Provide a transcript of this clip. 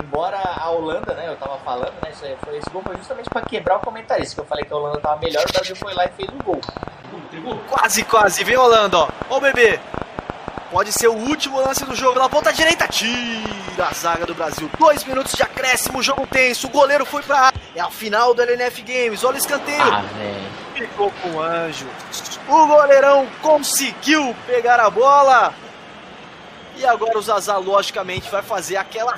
embora a Holanda, né, eu tava falando, né, isso aí, foi, esse gol foi justamente para quebrar o comentarista, que eu falei que a Holanda tava melhor, o Brasil foi lá e fez o um gol. Quase, quase, vem Holanda, ó, ó o bebê. Pode ser o último lance do jogo pela ponta direita. Tira a zaga do Brasil. Dois minutos de acréscimo, jogo tenso. O goleiro foi pra área. É a final do LNF Games. Olha o escanteio. Ah, Ficou com o anjo. O goleirão conseguiu pegar a bola. E agora o Zaza, logicamente, vai fazer aquela